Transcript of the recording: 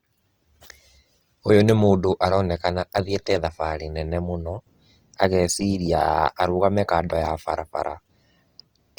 Ũyũ nĩ mũndũ aronekana athiĩte thabarĩ nene mũno, ageciria arugame kando ya barabara,